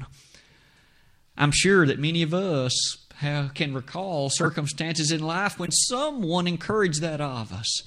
I'm sure that many of us have, can recall circumstances in life when someone encouraged that of us.